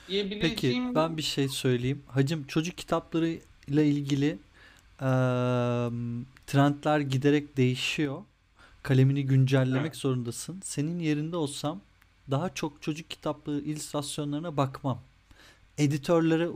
diyebileceğim... Peki ben bir şey söyleyeyim Hacım çocuk kitapları ile ilgili e, trendler giderek değişiyor. Kalemini güncellemek evet. zorundasın. Senin yerinde olsam daha çok çocuk kitapları illüstrasyonlarına bakmam. Editörlere